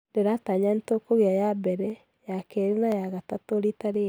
Ndĩratanya nĩtũkugea ya mbere , ya kerĩ na ya gatatũ rita